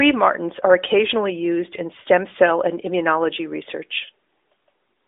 Freemartins are occasionally used in stem cell and immunology research.